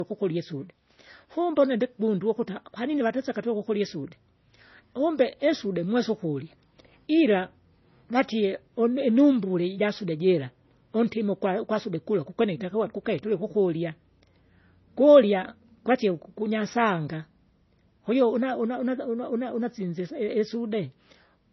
ukukulie isude, kumbe une ndigundua ukuta kwanini vateseka tu ukukurye isude, umbe isude mwesa ukurya, ila vatie une inumbula ijasude jira, untimiu ugwa- ugwasude kula kukoni utakiwa unkuketa ulivukurya, kuurya kwatie kunyasanga. Kwahiyo una- una- unaga- una- una- unasinzise isi- isude,